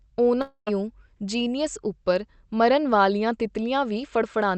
ਉਹਨਾਂ ਦਿਓ ਜੀਨੀਯਸ ਉੱਪਰ ਮਰਨ ਵਾਲੀਆਂ ਤਿੱਤਲੀਆਂ ਵੀ ਫੜਫੜਾਂਦੀਆਂ.